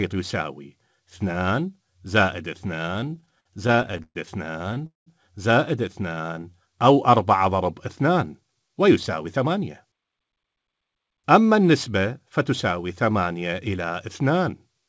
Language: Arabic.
يساوي 2 زائد 2 زائد 2 زائد 2 أو 4 ضرب 2 ويساوي 8 أما النسبة فتساوي 8 إلى 2